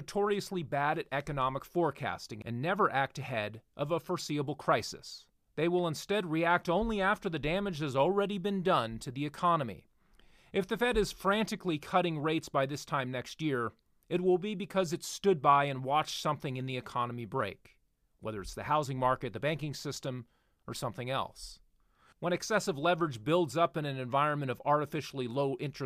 notoriously bad at economic forecasting and never act ahead of a foreseeable crisis. They will instead react only after the damage has already been done to the economy. If the Fed is frantically cutting rates by this time next year, it will be because it stood by and watched something in the economy break, whether it's the housing market, the banking system, or something else. When excessive leverage builds up in an environment of artificially low interest